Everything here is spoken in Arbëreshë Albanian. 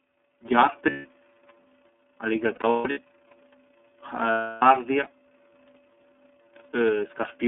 Gjarpri, aligatori, hardhja, skarpiuni.